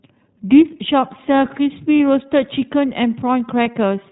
this shop sell crispy roasted chicken with prawn crackers